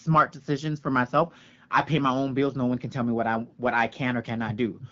smart decisions for myself. I pay my own bills. No one can tell me what I what I can or cannot do.